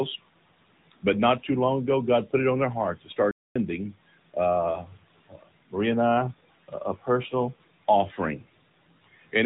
but not too long ago, God put it on their heart to start sending uh, uh Maria and I a personal offering. And